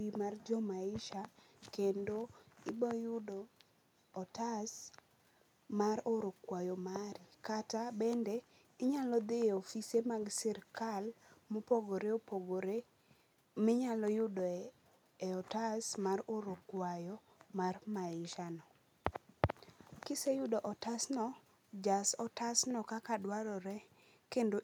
mar jo Maisha kendo ibo yudo otas mar oro kwayo mari kata bende inyalo dhiyo e ofise mag sirkal ma opogore opogore minyalo yudo e otas mar oro kwayo mar Misha no. Kiseyudo otas no, jas otas no kaka dwarore kendo